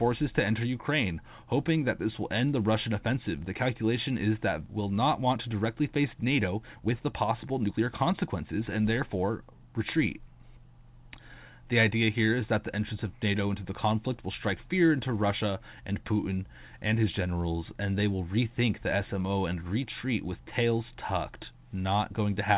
forces to enter Ukraine, hoping that this will end the Russian offensive. The calculation is that will not want to directly face NATO with the possible nuclear consequences and therefore retreat. The idea here is that the entrance of NATO into the conflict will strike fear into Russia and Putin and his generals, and they will rethink the SMO and retreat with tails tucked not going to